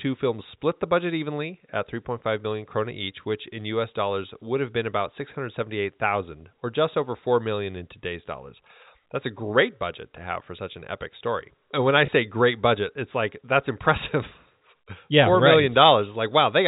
two films split the budget evenly at 3.5 million krona each, which in US dollars would have been about 678,000 or just over 4 million in today's dollars. That's a great budget to have for such an epic story. And when I say great budget, it's like that's impressive. Yeah, four right. million dollars. Like wow, they